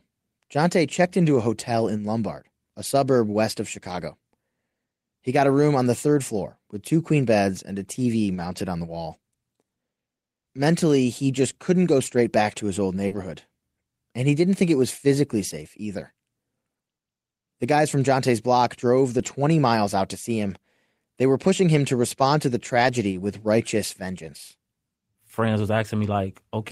Jontae checked into a hotel in Lombard, a suburb west of Chicago. He got a room on the third floor with two queen beds and a TV mounted on the wall. Mentally, he just couldn't go straight back to his old neighborhood, and he didn't think it was physically safe either. The guys from Jontae's block drove the 20 miles out to see him. They were pushing him to respond to the tragedy with righteous vengeance. Franz was asking me, like, okay,